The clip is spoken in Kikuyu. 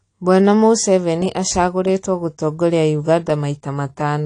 Bwana Museveni acaguritwo gũtongoria Uganda maita matano.